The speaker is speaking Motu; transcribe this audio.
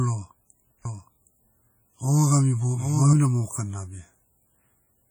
ogogami bo- mamina mokan na abia.